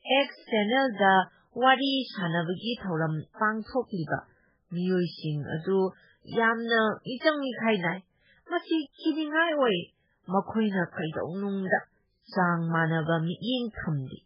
X ꯆꯦꯅꯦꯜꯗ ꯋꯥꯔꯤ ꯁꯥꯅꯕꯒꯤ ꯊꯧꯔꯝ ꯄꯥꯡꯊꯣꯛꯂꯤꯕ ꯃꯤꯑꯣꯏꯁꯤꯡ ꯑꯗꯨ ꯌꯥꯝꯅ ꯃꯤꯆꯪ ꯃꯤꯈꯥꯏ ꯅꯥꯏ, ꯃꯁꯤ ꯀꯤꯅꯤꯡꯉꯥꯏ ꯑꯣꯏ꯫ ꯃꯈꯣꯏꯅ ꯀꯩꯗꯧꯅꯨꯡꯗ ꯆꯥꯡ ꯃꯥꯟꯅꯕ ꯃꯤꯠꯌꯦꯡ ꯊꯝꯗꯦ꯫